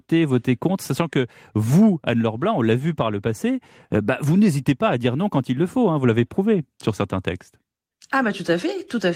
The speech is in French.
voter, voter contre, sachant que vous, Anne-Laure on l'a vu par le passé, bah, vous n'hésitez pas à dire non quand il le faut, hein, vous l'avez prouvé sur certains textes. Ah bah tout à fait, tout à